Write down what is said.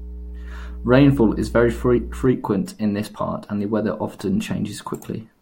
Rainfall is very frequent in this part and the weather often changes quickly.